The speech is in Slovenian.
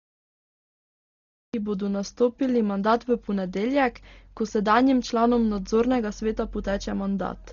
bodo nastopili mandat v ponedeljek, ko sedanjim članom nadzornega sveta poteče mandat.